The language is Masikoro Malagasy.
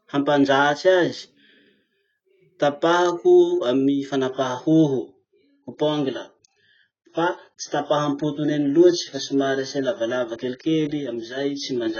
hampandratsy azy: tapahako amy fanapaha hoho, coupeongle. Fa tsy tapaha ampotony eny loatsy fa somary asia lavalava kelikely i amizay tsy